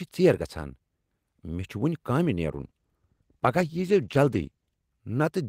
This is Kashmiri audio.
ژیر گژھان؟ مےٚ چھ وۄنۍ کامہِ نیرن! پگاہ ییہ زٮ۪وٕ جلدی نتہٕ